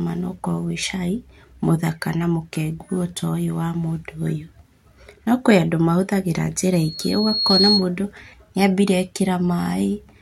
na ũkorwo ũrĩ cai mũthaka na mũkengũ o ta ũyũ wa mũndũ ũyũ. No kũrĩ andũ mahũthagĩra njĩra ingĩ, ũkona mũndũ nĩambire ekĩra maaĩ,